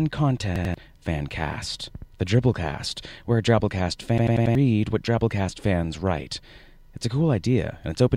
content, fan cast. The Dribblecast, where Drabblecast fans read what Drabblecast fans write. It's a cool idea, and it's open